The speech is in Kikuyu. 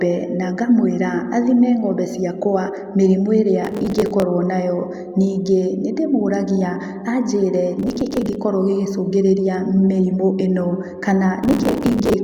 na ngamũĩra athime ng'ombe ciakwa mĩrimũ ĩrĩa ingĩkorwo nayo. Ningĩ nĩndĩmũragia anjĩre nĩkĩ kĩngĩkorwo gĩgĩcũngĩrĩria mĩrimũ ĩno kana nĩkĩ ingĩka